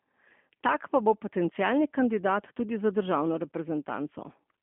Tak pa bo potencialni kandidat tudi za državno reprezentanco.